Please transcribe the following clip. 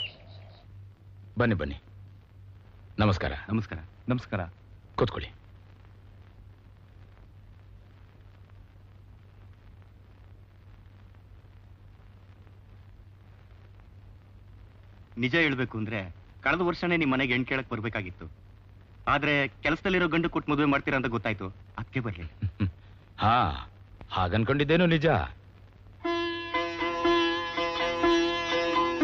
ಬನ್ನಿ ನಮಸ್ಕಾರ ನಮಸ್ಕಾರ ನಮಸ್ಕಾರ ಕೂತ್ಕೊಳ್ಳಿ ನಿಜ ಹೇಳ್ಬೇಕು ಅಂದ್ರೆ ಕಳೆದ ವರ್ಷನೇ ನಿಮ್ಮ ಮನೆಗೆ ಹೆಣ್ ಕೇಳಕ್ ಬರ್ಬೇಕಾಗಿತ್ತು ಆದ್ರೆ ಕೆಲಸದಲ್ಲಿರೋ ಗಂಡು ಕೊಟ್ಟು ಮದುವೆ ಮಾಡ್ತೀರಾ ಅಂತ ಗೊತ್ತಾಯ್ತು ಅದಕ್ಕೆ ಬರ್ಲಿ ಹಾ ಹಾಗನ್ಕೊಂಡಿದ್ದೇನು ನಿಜ